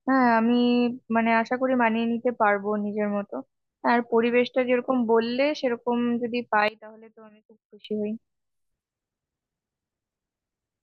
হ্যাঁ আমি মানে আশা করি মানিয়ে নিতে পারবো নিজের মতো আর পরিবেশটা যেরকম বললে সেরকম যদি পাই তাহলে তো আমি খুব খুশি হই